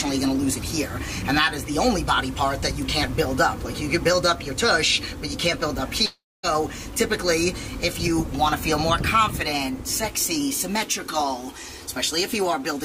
you're going to lose it here, and that is the only body part that you can't build up. Like you can build up your tush, but you can't build up here. So typically, if you want to feel more confident, sexy, symmetrical especially if you are building